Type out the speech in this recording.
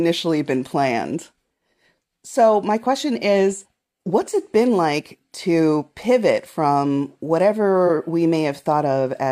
initially been planned. So, my question is what's it been like to pivot from whatever we may have thought of